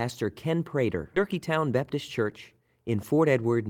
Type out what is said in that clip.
Pastor Ken Prater Durkeetown Baptist Church in Fort Edward,